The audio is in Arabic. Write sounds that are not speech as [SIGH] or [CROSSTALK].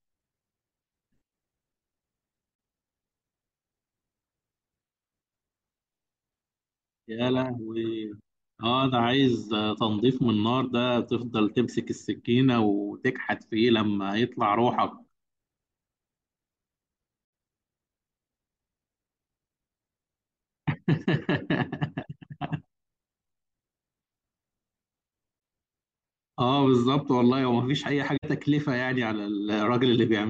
يا لهوي اه ده عايز تنظيف من النار ده تفضل تمسك السكينة وتكحت فيه لما يطلع روحك [LAUGHS] اه بالظبط والله ومفيش اي حاجة تكلفة يعني على الراجل اللي بيعمله